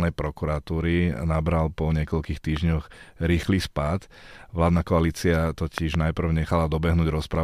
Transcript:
prokuratúry, nabral po niekoľkých týždňoch rýchly spád. Vládna koalícia totiž najprv nechala dobehnúť rozpravu